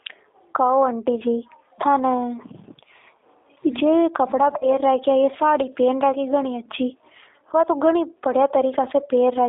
का वो आंटी जी थाने ये जो साडी पहन रखी वो कहा से ली